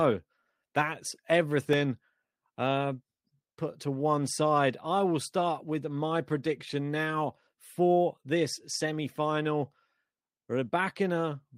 that's everything uh, put to one side. I will start with my prediction now for this semi final. Rybakina